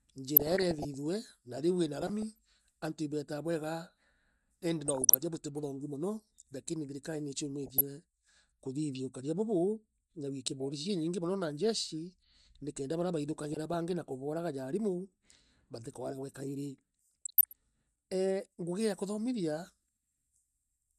njira iu ithitwe na riu ina vumi antu ibetaa bwega indi no ukaria butithongi mono lakini thirikari nichiumite kuthithia ukaria bubu na gwithia borichi iinyingi ne njeshi nikenda barea baithukagira bangi na kuboraga ja aarimu batikauvugwe kairiu eeh ngugi e kuthmithiaii